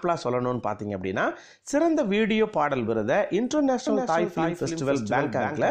சொல்லணும்னு பார்த்தீங்க அப்படின்னா சிறந்த வீடியோ பாடல் விருதை இன்டர்நேஷனல் தாய் ஃபிலிம் ஃபெஸ்டிவல் பேங்காங்க்ல